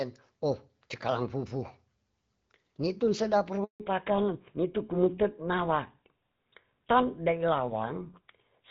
peen oh cekalang fufu nitun sedap rumai pakanen nitu kumutet nawa tan dei lawang